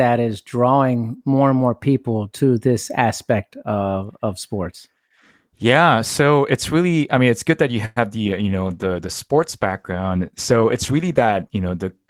that is drawing more and more people to this aspect of of sports? Yeah, so it's really I mean it's good that you have the uh, you know the the sports background. So it's really that, you know, the